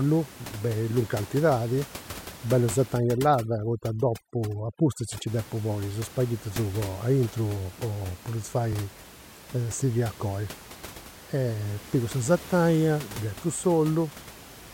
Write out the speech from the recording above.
bellu in cantidadi, una bella sataina lada poi dopu, apustis, nci depu ponniri is spaghitus po, po ddus fai sighiri a coi. Pigu sa sataina, ghetu s'ollu,